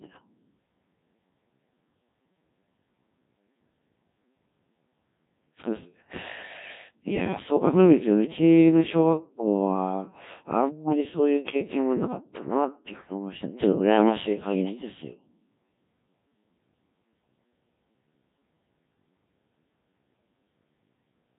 そうそういやー、そう考えると、うちの小学校は、あんまりそういう経験はなかったなっていうふうに思いましたね。ちょっと羨ましい限りですよ。